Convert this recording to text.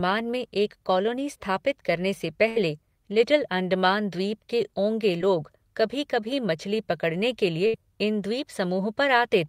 में एक कॉलोनी स्थापित करने से पहले, लिटिल अंडमान द्वीप के ओंगे लोग कभी कभी मछली पकड़ने के लिए इन द्वीपसमूह पर आते